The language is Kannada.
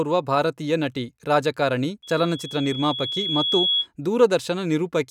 ಒರ್ವ ಭಾರತೀಯ ನಟಿ, ರಾಜಕಾರಣಿ, ಚಲನಚಿತ್ರ ನಿರ್ಮಾಪಕಿ ಮತ್ತು ದೂರದರ್ಶನ